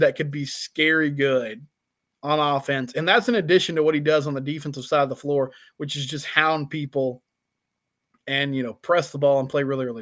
that could be scary good on offense. And that's in addition to what he does on the defensive side of the floor, which is just hound people and, you know, press the ball and play really, really